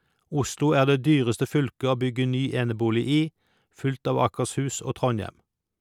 Oslo er det dyreste fylket å bygge ny enebolig i, fulgt av Akershus og Trondheim.